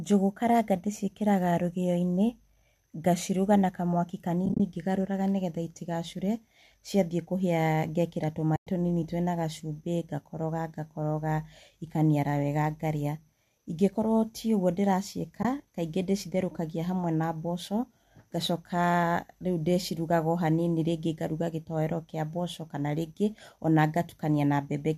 Njũgũ karanga ndĩciĩkĩraga rũgĩo-inĩ ngaciruga na kamwaki kanini ngĩgarũraga nĩguo itigacure ciathiĩ kũhĩa ngekĩra tũmaĩ tũnini twĩna gacumbĩ ngakoroga ngakoroga ikaniara wega ngarĩa, ingĩ korwo ti ũguo ndĩraciĩka kaingĩ ndicetherũkagia hamwe na mboco ngacoka rĩu ndĩcirugaga o hanini rĩngĩ ngaruga gĩtoero kĩa mboco kana rĩngĩ ngatukania na mbembe